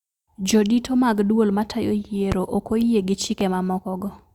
Jodito mag duol matayo yiero okoyie gi chike mamoko go